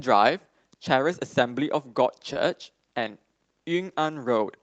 Drive Charis Assembly of God Church and Yung An Road